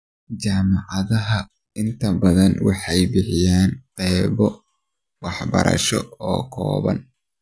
Jaamacadaha inta bathan waxay bixiyaan qaybo waxbarasho oo kooban.